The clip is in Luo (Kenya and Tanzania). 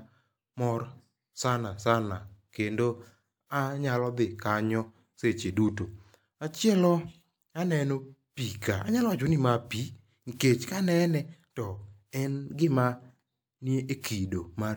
mor sana sana kendo anyalo dhi kanyo seche duto. Machielo aneno pii kae anyalo wacho ni maa pii nikech kanene to en gima nie kido mar